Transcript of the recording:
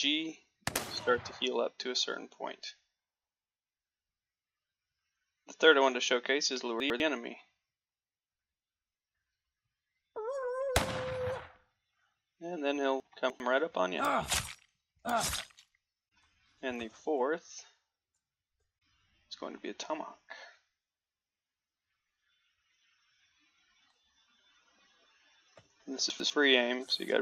G. Start to heal up to a certain point. The third one to showcase is lure the enemy. And then he'll come right up on you. Ah, ah. And the fourth is going to be a tomahawk. And this is free aim, so you gotta